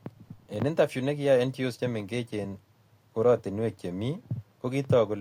Eng interview nekiyae NGOs chemengech eng korotinwek chemi ,ko kitook kele